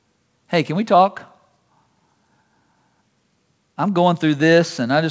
Hey, can we talk? I'm going through this, and I just